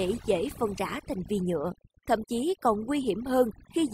để dễ phân rã thành vi nhựa thậm chí còn nguy hiểm hơn khi